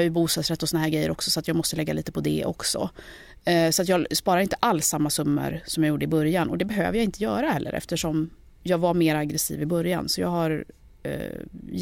ju bostadsrätt och såna här grejer också så att jag måste lägga lite på det också. Eh, så att jag sparar inte alls samma summor som jag gjorde i början och det behöver jag inte göra heller eftersom jag var mer aggressiv i början. Så jag har eh,